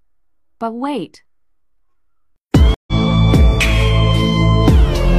But wait.